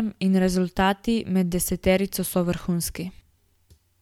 in rezultati med deseterico so vrhunski.